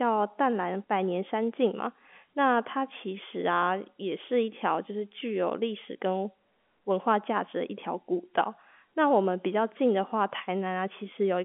叫淡蓝百年山径嘛，那它其实啊也是一条就是具有历史跟文化价值的一条古道。那我们比较近的话，台南啊其实有一